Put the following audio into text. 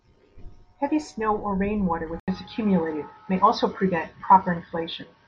Heavy snow or rainwater which has accumulated may also prevent proper inflation.